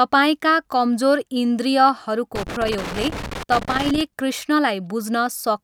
तपाईँका कमजोर इन्द्रियहरूको प्रयोगले तपाईँले कृष्णलाई बुझ्न